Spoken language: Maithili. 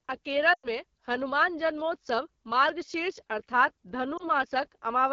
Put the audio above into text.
आ केरल हनुमान जन्मोत्सव मार्गशीर्ष अर्थात धनु मासक